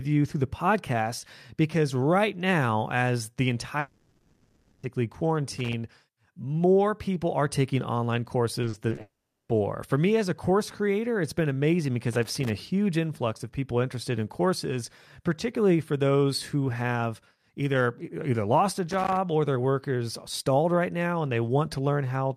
you through the podcast because right now, as the entire basically quarantined, more people are taking online courses than before. For me as a course creator, it's been amazing because I've seen a huge influx of people interested in courses, particularly for those who have either either lost a job or their workers stalled right now and they want to learn how